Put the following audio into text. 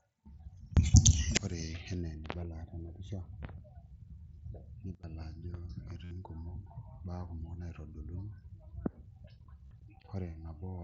Ore enaa enibala tena pisha nibala ajo etii mbaa kumok naitodoluaki ore nabo